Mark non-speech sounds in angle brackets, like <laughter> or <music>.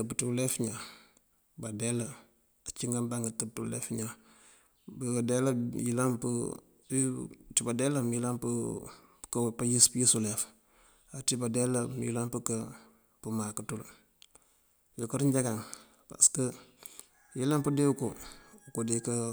ţí ulef ñaan, bandeela ací ngëbaŋ ngëtëb dí ulef ñaan. <hesitation> ţí bandeela mëyëlan pënká <hesitation> uyës ulef, á ţí bandeela mëyëlan pënká pëmak ţul. Ţakoo ţí mënjáka pasëk <noise> mëyëlan kadee koo, koo dika